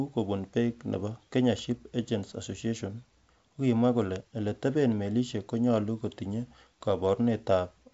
kubun beek nebo 'Kenya Ships Agents Association 'Kokimwa kole' Ele teben melisiek konyolu kotinye koborunetab